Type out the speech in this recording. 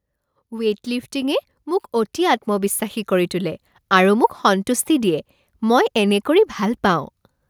Weight লিফটিঙে মোক অতি আত্মবিশ্বাসী কৰি তোলে আৰু মোক সন্তুষ্টি দিয়ে। মই এনে কৰি ভাল পাওঁ।